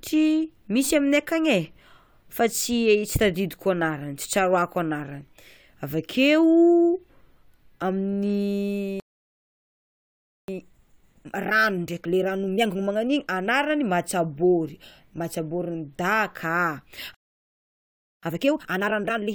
misy aminay akagny e fa tsy e tsy tadidiko agnarany tsy tsaroàko agnarany, avekeo amin'ny rano ndraiky le rano miangony magnan'igny anarany Matsabôry Matsabôrin'i daka, avakeo anaran'ny rano le